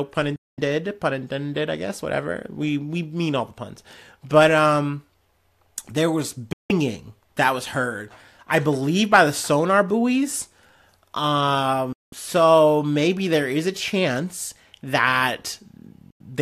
pun intended, pun intended, I guess, whatever. We we mean all the puns, but um, there was banging that was heard. I believe by the sonar buoys um, so maybe there is a chance that they